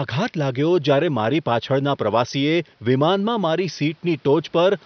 આઘાત લાગ્યો જ્યારે મારી પાછળના પ્રવાસીએ વિમાનમાં મારી સીટની ટોચ પર,